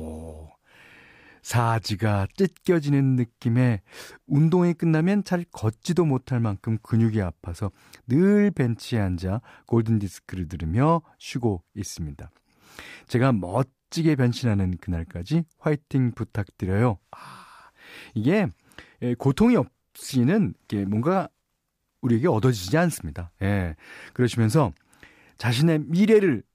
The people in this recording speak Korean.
오. 사지가 찢겨지는 느낌에 운동이 끝나면 잘 걷지도 못할 만큼 근육이 아파서 늘 벤치에 앉아 골든 디스크를 들으며 쉬고 있습니다. 제가 멋지게 변신하는 그날까지 화이팅 부탁드려요. 아, 이게 고통이 없이는 뭔가 우리에게 얻어지지 않습니다. 예. 그러시면서 자신의 미래를